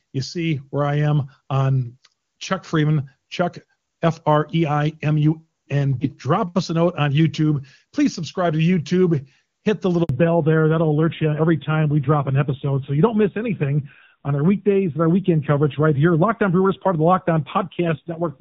you see where I am on Chuck Freimund, Chuck F R E I M U N. Drop us a note on YouTube. Please subscribe to YouTube. Hit the little bell there. That'll alert you every time we drop an episode so you don't miss anything on our weekdays and our weekend coverage right here. Locked On Brewers, part of the Locked On Podcast Network.